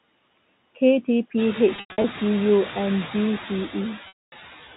K T P H S D U and G C E